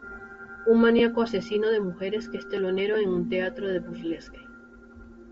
Un maníaco asesino de mujeres que es telonero en un teatro de burlesque.